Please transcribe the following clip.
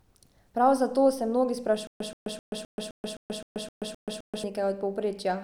Prav zato se mnogi sprašujejo, zvezdnike od povprečja.